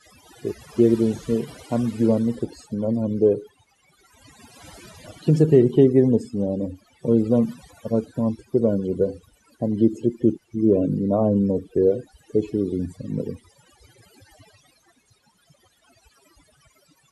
işte geri dönüşü hem güvenlik açısından hem de Kimse tehlikeye girmesin yani. O yüzden araç mantıklı bence de. Hem getirip götürür yani yine aynı noktaya taşırız insanları.